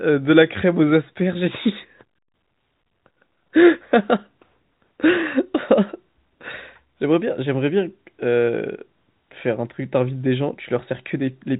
euh, de la crème aux asperges. et tout. J'aimerais bien, j'aimerais bien euh, faire un truc. T'invites des gens, tu leur sers que des- les